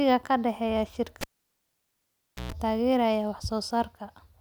ka dhexeeya shirkadaha taageeraya wax soo saarka.